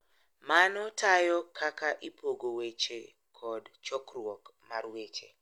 Mano tayo kaka ipogo weche kod chokruok mar weche.